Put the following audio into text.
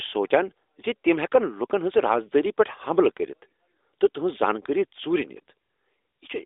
سوچان ز تم ہیکن لکن ہنز راز دٲری پیٹھ حملہٕ کٔرتھ تہٕ تہنز زانٛکٲری ژورِ نِتھ۔ یہ چھ